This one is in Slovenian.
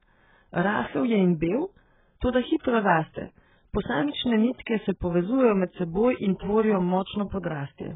rahel je in bel, toda hitro raste, posamične nitke se povezujejo med seboj in tvorijo močno podrastje.